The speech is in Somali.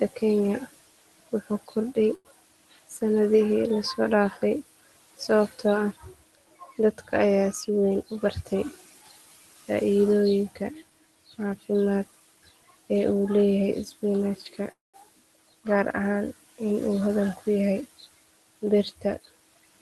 kenya wuu kordhay sannadihii la soo dhaafay sababtoo ah dadka ayaa si weyn u bartay faa’iidooyinka caafimaad ee uu leeyahay isbinaajka gaar ahaan in uu hodan ku yahay birta